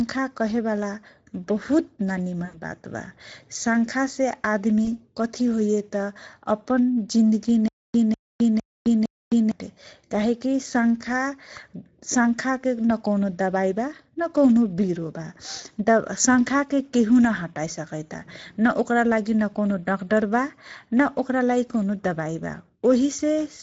शंखा कहेवाला बहुत नमिन वात्त बा । शंखा से आदमी कथी होइ ये तँ अपद जिन्देगीमे काहे की शंखा के न कौनो दबाइ बा, न कौनो विरुवा बा । शंखा के केहु न हटाए सकैता । न ओकरालागी न कौनो डक्टर बा न ओकरालागि कौनो दबाइ बा । वहीसे